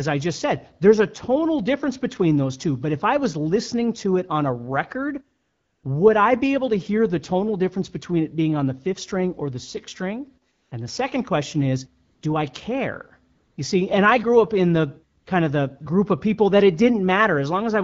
I just said, there's a tonal difference between those two, but if I was listening to it on a record, would I be able to hear the tonal difference between it being on the fifth string or the sixth string? And the second question is, do I care? You see, and I grew up in the kind of the group of people that it didn't matter. As long as I